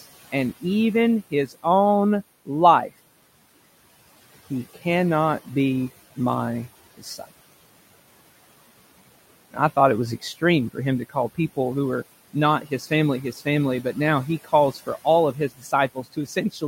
and even his own life, he cannot be my disciple. I thought it was extreme for him to call people who were not his family, his family, but now he calls for all of his disciples to essentially